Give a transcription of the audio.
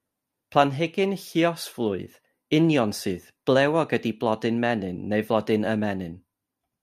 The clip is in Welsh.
Planhigyn lluosflwydd, unionsyth, blewog ydy blodyn menyn neu flodyn ymenyn.